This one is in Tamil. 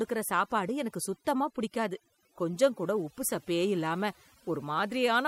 கொடுக்கிற சாப்பாடு எனக்கு சுத்தமா பிடிக்காது. கொஞ்சம் கூட உப்புசப்பே இல்லாம, ஒருமாதிரியான